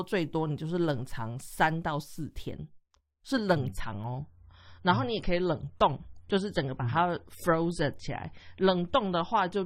最多你就是冷藏三到四天，是冷藏哦。然后你也可以冷冻，就是整个把它 frozen 起来。冷冻的话就